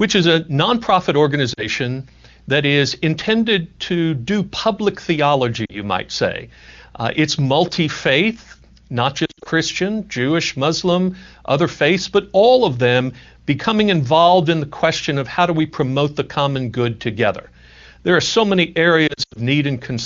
which is a nonprofit organization that is intended to do public theology, might say. Uh, it's multi faith, not just Christian, Jewish, Muslim, other faiths, but all of them becoming involved in the question of how do we promote the common good together. There are so many areas of need and